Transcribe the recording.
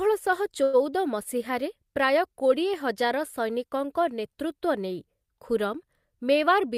ଷୋହଳଶହ ମସିହାରେ ପ୍ରାୟ କୋଡିଏ ହଜାର ସୈନିକଙ୍କ ନେତୃତ୍ୱ ନେଇ ଖୁରମ୍ ମେୱାର